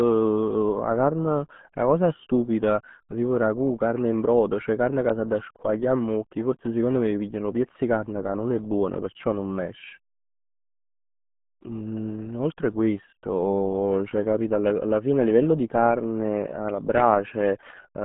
'a carn, 'na cosa stupida tipo ragu, carne in brodo, ceh carne che s'adda squaglià mmocc. Ij secondo me pigliaj nu piezz 'e carne ca nun è buono perciò non esce. Oltre questo alla fine a livello di carne alla brace,